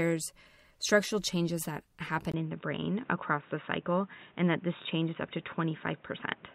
there's structural changes that happen in the brain across the cycle and that this changes up to 25%